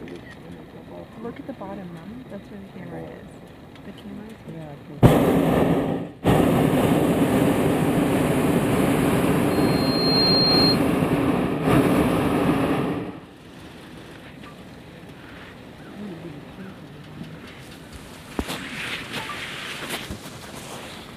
Oh, Look at the bottom, Mom. That's where the camera is. The camera is here. Yeah,